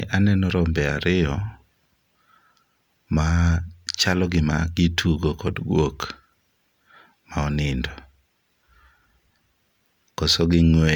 aneno rombe ariyo machalo gima gitugo kod guok ma onindo, kose ging'ueye,